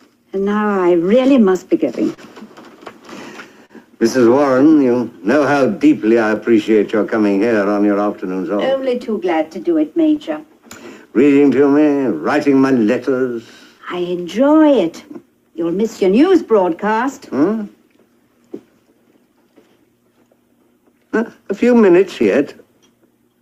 And now I really must be going. Mrs. Warren, you know how deeply I appreciate your coming here on your afternoons off. Only too glad to do it, Major. Reading to me, writing my letters. I enjoy it. You'll miss your news broadcast. Hmm? Uh, a few minutes yet.